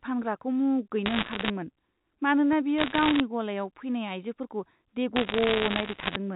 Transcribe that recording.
फानग्राखौ मुगैनो ओंखारदोंमोन, मानोना बियो गावनि गलायाव फैनाय आइजोफोरखौ देग'ग' नायबाय थादोंमोन!